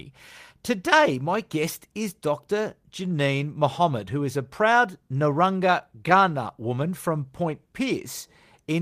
me. Today, my guest is Dr. Janine Mohammed, who is a proud Narrunga Kaurna woman from Point Pearce in